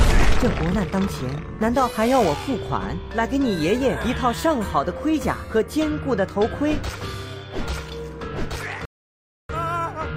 这国难当前，难道还要我付款来给你爷爷一套上好的盔甲和坚固的头盔？